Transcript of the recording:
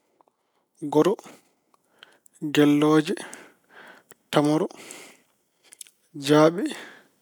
goro, gellooje, tamoro, jaaɓe,